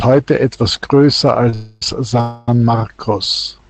heute etwas größer als San Marcos.